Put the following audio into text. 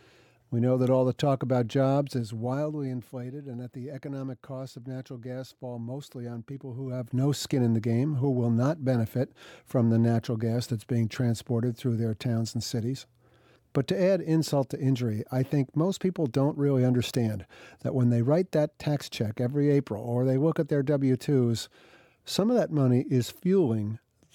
We know that all the talk about jobs is wildly inflated and that the economic costs of natural gas fall mostly on people who have no skin in the game, who will not benefit from the natural gas that's being transported through their towns and cities. But to add insult to injury, I think most people don't really understand that when they write that tax check every April or they look at their W 2s, some of that money is fueling